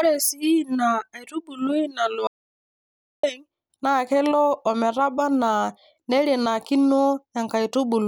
Ore sii Nna aitubului nalo oleng naa kelo ometabaanaa neirinakino enkaitubului.